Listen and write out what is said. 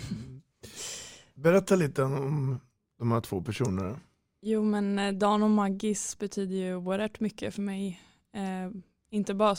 Mm. Berätta lite om de här två personerna. Jo men eh, Dan och Maggis betyder ju oerhört mycket för mig. Eh, inte bara